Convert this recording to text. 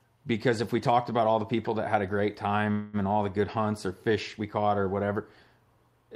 because if we talked about all the people that had a great time and all the good hunts or fish we caught or whatever